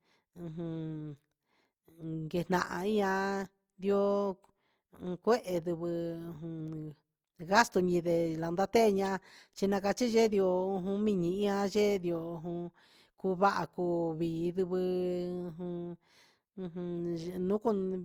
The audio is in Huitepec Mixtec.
ujun guenahan ian ndioo cuehe ndivɨ gastu ivɨ landa te nia chi na cachi yee ndioo jun nii ian yee ndioo cuu vaha cuu vaha cuvi ndivɨ